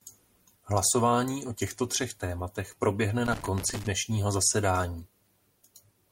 Hlasování o těchto třech tématech proběhne na konci dnešního zasedání.